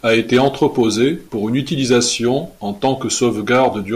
a été entreposé pour une utilisation en tant que sauvegarde